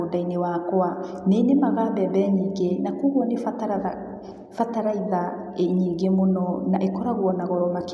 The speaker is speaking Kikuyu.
mũgũnda-inĩ wakwa. Nĩ nĩmaga mbembe nyingĩ, na kuoguo nĩbataraga bataraitha nyingĩ mũno na ĩkoragũo na goro